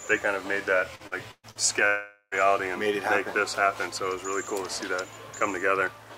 they kind of made that like sketch reality and made it make this happen. So it was really cool to see that come together.